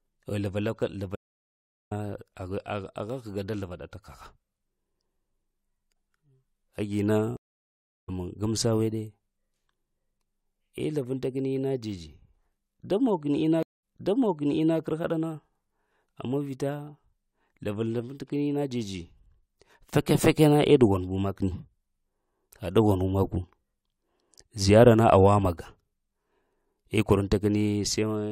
Vzla slava na aha həga da slava t’ kaha agi na lamuŋ. Gəmsa weɗe eh zla vanta keni ina dzidzi da mog keni ina ker haɗa na ama vita zlavazla veŋ t’ keni ina dzidzi, fake-fake eh dughwan ba makim, ha dughwanu makwu, ziyara na awa maga eh koranta kəni seh